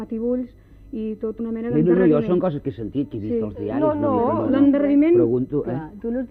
batibulls i tot una mena d'endarreriment. No, no, jo són coses que he sentit, que he vist sí. als diaris. No, no, no, no Pregunto, eh? Clar, tu no has